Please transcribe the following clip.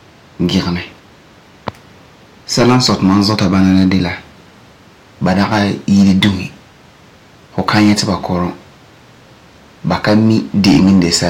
gigenɛ. Sɛla n sɔi ti ma bana la de la ba dagi yire dusi. Fu nye ba kurum. Babka mi dɛ'ɛŋo n de sɛla.